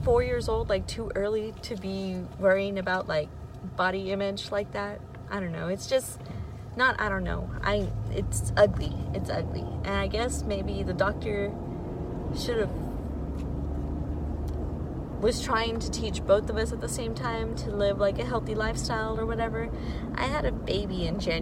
four years old like too early to be worrying about like body image like that? I don't know. It's just not, I don't know. I, it's ugly. It's ugly. And I guess maybe the doctor should have was trying to teach both of us at the same time to live like a healthy lifestyle or whatever. I had a baby in